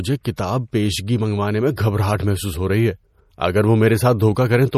کتاب پیشگی منگوانے میں گھبراہٹ محسوس ہو رہی ہے، اگر وہ میرے ساتھ دھوکہ کریں